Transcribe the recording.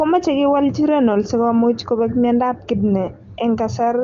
komoche kiwalchi renal sikomuch kopeg mionadp kidney. En kasr